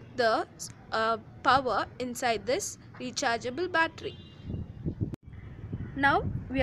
the uh, power inside this rechargeable battery. Now we